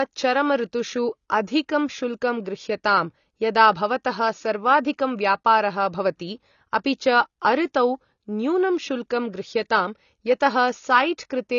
चरमऋतुषु अधिकं शुल्कं गृह्यताम्, यदा भवतः सर्वाधिकं व्यापारः भवति, अपि च अऋतौ न्यूनं शुल्कं गृह्यताम् यतः साइट् कृते